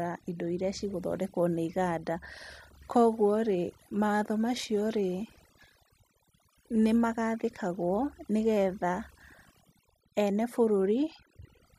indo irĩa cigũthondekwo nĩ iganda. Koguo rĩ, mawatho macio rĩ, nĩ magathĩkagwo, nĩgetha ene bũrũri,